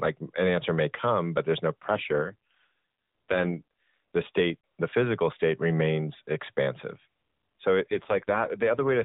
Like an answer may come, but there's no pressure. Then the state, the physical state remains expansive. So it's like that. The other way to